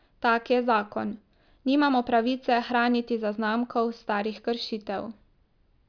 Tak je zakon, nimamo pravice hraniti zaznamkov starih kršitev.